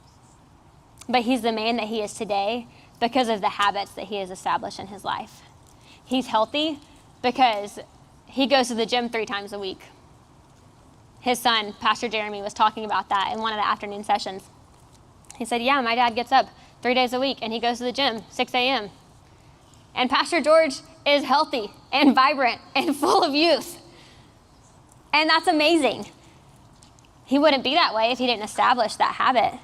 but he's the man that he is today because of the habits that he has established in his life. He's healthy because he goes to the gym three times a week. His son, Pastor Jeremy, was talking about that in one of the afternoon sessions. He said, Yeah, my dad gets up three days a week and he goes to the gym, 6 a.m. And Pastor George is healthy and vibrant and full of youth. And that's amazing. He wouldn't be that way if he didn't establish that habit,